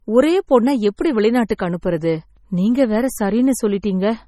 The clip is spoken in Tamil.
ஒரே பொண்ண எப்படி வெளிநாட்டுக்கு அனுப்புறது? நீங்க வேற சரின்னு சொல்லிட்டீங்க.